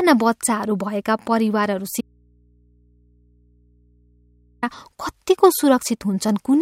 बच्चाहरू भएका परिवारहरूसित कतिको सुरक्षित हुन्छन् कुन्नि?